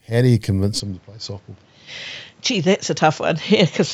How do you convince them to play softball? Gee, that's a tough one. Yeah, because